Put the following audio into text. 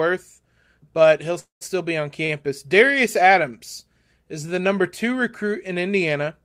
worth, but he'll still be on campus. Darius Adams is the number two recruit in Indiana,